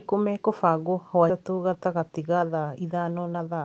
mekũbangwo hwaĩinĩ gatatũ gatagatĩ ka thaa ithano na thaa